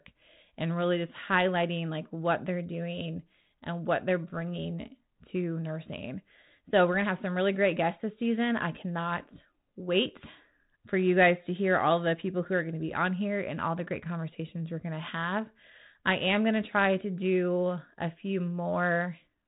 and really just highlighting like what they're doing and what they're bringing to nursing. So we're going to have some really great guests this season. I cannot wait for you guys to hear all the people who are going to be on here and all the great conversations we're going to have. I am going to try to do a few more